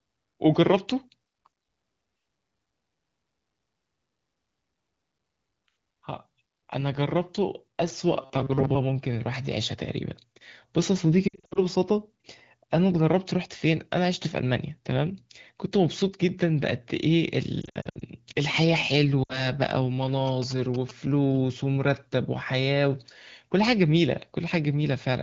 وجربته ها، انا جربته اسوأ تجربه ممكن الواحد يعيشها تقريبا بص يا صديقي بكل بساطة انا اتغربت رحت فين انا عشت في المانيا تمام كنت مبسوط جدا بقد ايه ال- الحياه حلوه بقى ومناظر وفلوس ومرتب وحياه و... كل حاجه جميله كل حاجه جميله فعلا